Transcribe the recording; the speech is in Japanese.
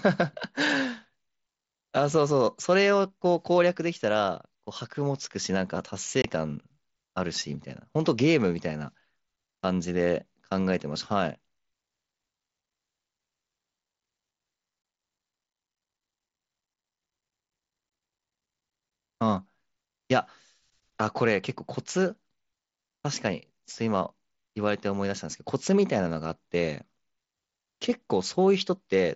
あ、そうそう、それをこう攻略できたら、こう、箔もつくし、なんか達成感あるし、みたいな。ほんとゲームみたいな感じで考えてました。はい。うん。いや、あ、これ結構コツ確かに、ちょっと今言われて思い出したんですけど、コツみたいなのがあって、結構そういう人って